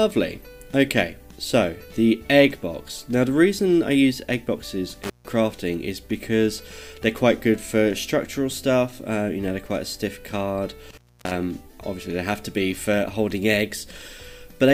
Lovely. Okay, so the egg box. Now the reason I use egg boxes crafting is because they're quite good for structural stuff. Uh, you know, they're quite a stiff card. Um, obviously they have to be for holding eggs but they